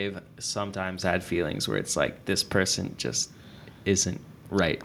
they've sometimes had feelings where it's like this person just isn't right